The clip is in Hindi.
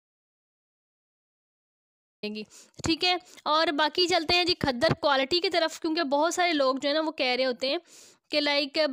मिलेंगी ठीक है और बाकी चलते हैं जी खद्दर क्वालिटी की तरफ क्योंकि बहुत सारे लोग जो है ना वो कह रहे होते हैं कि लाइक